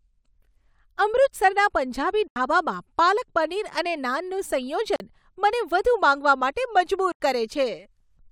અમૃતસરના પંજાબી ઢાબામાં પાલક પનીર અને નાનનું સંયોજન, મને વધુ માંગવા માટે મજબૂર કરે છે.